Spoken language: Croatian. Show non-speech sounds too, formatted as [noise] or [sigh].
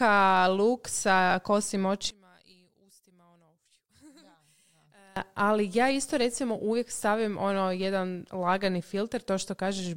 look sa kosim očima i ustima, ono... da, [laughs] da. ali ja isto recimo uvijek stavim ono jedan lagani filter, to što kažeš